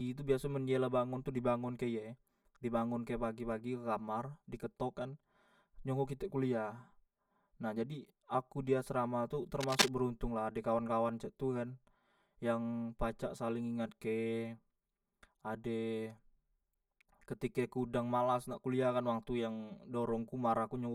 tu biasoe men ye la bangon tu dibangonke ye dibangonke pagi ke kamar diketok kan nyoho kitek kuliah nah jadi aku diasrama tu termasok berontong la ade kawan kawan cak tu kan yang pacak saleng ngingatke ade ketike ku dang malas nak kuliah kan wang tu yang marah ku nyoho